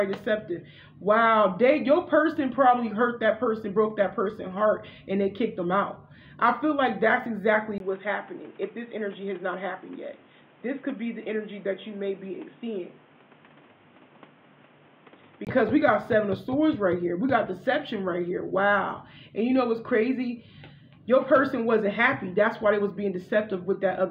deceptive? Wow, they your person probably hurt that person, broke that person's heart, and they kicked them out. I feel like that's exactly what's happening. If this energy has not happened yet, this could be the energy that you may be seeing. Because we got seven of swords right here. We got deception right here. Wow. And you know what's crazy? your person wasn't happy. That's why they was being deceptive with that other